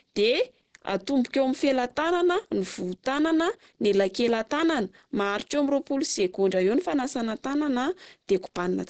de atomboka eo amin'ny felan-tanana, ny voho-tanana, ny elakelan-tanana. Maharitra eo amin'ny roapolo segondra eo ny fanasana tananao de kobanina